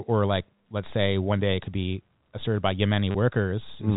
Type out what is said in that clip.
or like, let's say one day it could be asserted by Yemeni workers mm.